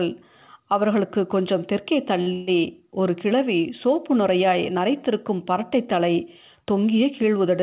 அவர்களுக்கு கொஞ்சம் தெற்கே தள்ளி ஒரு கிழவி சோப்பு நுரையாய் நரைத்திருக்கும் பரட்டை தலை தொங்கிய கீழ்வுதடு